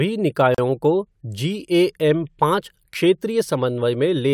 सभी निकायों को जीएएम पाँच क्षेत्रीय समन्वय में ले